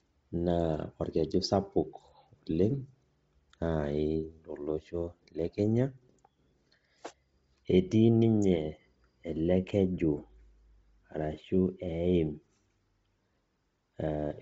na orkeju sapuk oleng tolosho le Kenya etii ninye elekeju ashu eim